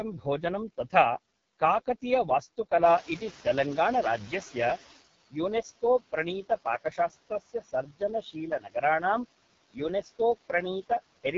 भोजनं तथा काकतियवास्तुकला इति तेलङ्गणाराज्यस्य, यूनेस्कोप्रणीतपाकशास्त्रस्य सर्जनशीलनगराणां, यूनेस्कोप्रणीतहेरिटेज्